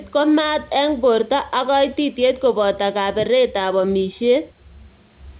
ko mat eng borto ak kaititiet koboto kaberet ab amishet.